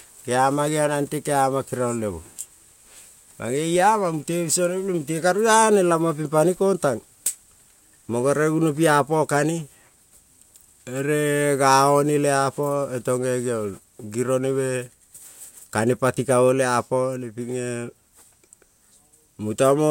geama geang nante keama kerong le-mo mang, i-ama mute biso ne peleng mute ka ruane lamong ping pane kong tang mo gere guno pi apo ka-ne, ere ga o-ne le apo tonge- geang giro ne me ka-ne pati kaong le apone ping-e, muta